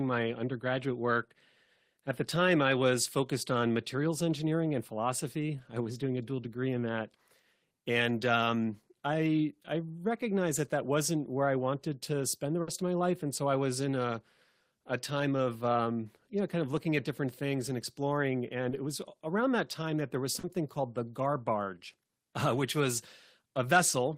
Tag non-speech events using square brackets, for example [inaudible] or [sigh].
my undergraduate work. At the time, I was focused on materials engineering and philosophy. I was doing a dual degree in that, and um, I I recognized that that wasn't where I wanted to spend the rest of my life, and so I was in a a time of um, you know kind of looking at different things and exploring. And it was around that time that there was something called the Gar Barge, [laughs] uh, which was a vessel